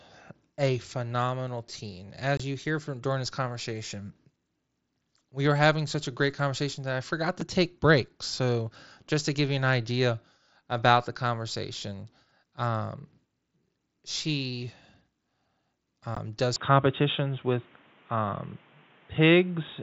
a phenomenal teen. As you hear from during this conversation, we were having such a great conversation that I forgot to take breaks. So, just to give you an idea about the conversation, um, she um, does competitions with um, pigs